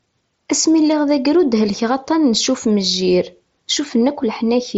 Ass mi lliɣ d agrud helkeɣ aṭan n "Cuff-mejjir", cuffen akk leḥnak-iw.